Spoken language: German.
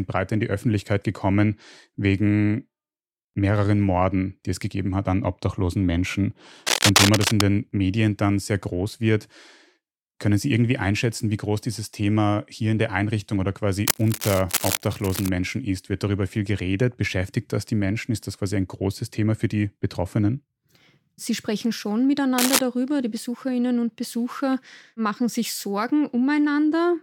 breiter in die Öffentlichkeit gekommen wegen mehreren Morden, die es gegeben hat an obdachlosen Menschen. Das ist ein Thema, das in den Medien dann sehr groß wird. Können Sie irgendwie einschätzen, wie groß dieses Thema hier in der Einrichtung oder quasi unter obdachlosen Menschen ist? Wird darüber viel geredet? Beschäftigt das die Menschen? Ist das quasi ein großes Thema für die Betroffenen? Sie sprechen schon miteinander darüber, die Besucherinnen und Besucher machen sich Sorgen umeinander,